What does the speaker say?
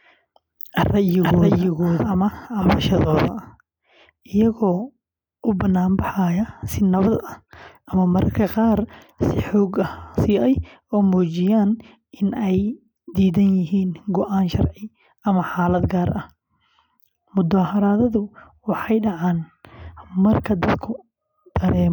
ra’yigooda ama cabashadooda, iyagoo u bannaanbaxaya si nabad ah ama mararka qaar si xoog ah si ay u muujiyaan in ay diidan yihiin go’aan, sharci, ama xaalad gaar ah. Mudaharaadadu waxay dhacaan marka dadku dareemaan